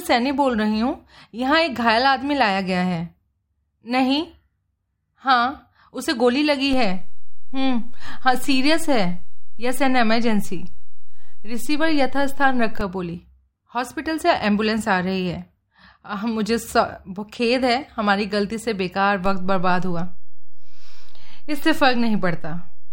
सैनी बोल रही हूँ यहाँ एक घायल आदमी लाया गया है नहीं हाँ उसे गोली लगी है हम्म, हाँ सीरियस है यस एन एमरजेंसी रिसीवर यथास्थान रखकर बोली हॉस्पिटल से एम्बुलेंस आ रही है मुझे खेद है हमारी गलती से बेकार वक्त बर्बाद हुआ इससे फ़र्क नहीं पड़ता